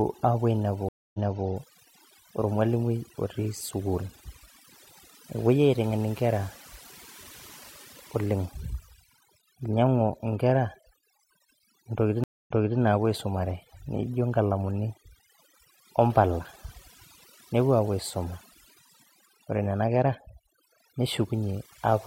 aapuo ainepu olmalimui otii sukuul. Epuoi aiteng'ena nkera oleng', inyang'u nkera intokitin naapuo aisumare naijo nkalamuni ompala nepuo aapuo aisuma, Ore nena kera neshukunye